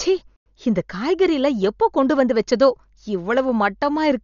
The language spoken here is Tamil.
ச்சீ! இந்தக் காய்கறில்லாம் எப்போ கொண்டு வந்து வெச்சதோ! இவ்வளவு மட்டமா